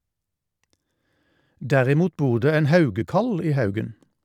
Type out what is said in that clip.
Derimot bor det en haugekall i haugen.